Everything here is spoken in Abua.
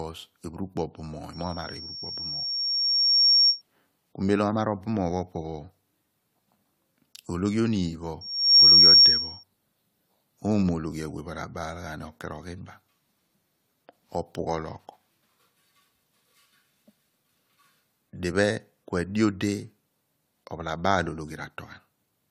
esi di mo marr ephumpu obumoony ku mem di omar obumoony pho po pho ologhi ooniim pho, ologhi ode pho, ologhi atorobo oye pho r'abaal ghen ni ku awe pho okerugh iba opulugh.